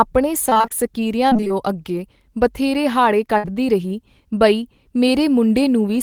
ਆਪਣੇ ਸਾਕ ਸਕੀਰੀਆਂ ਦਿਓ ਅੱਗੇ ਬਥੇਰੇ ਹਾੜੇ ਕੱਢਦੀ ਰਹੀ ਬਈ ਮੇਰੇ ਮੁੰਡੇ ਨੂੰ ਵੀ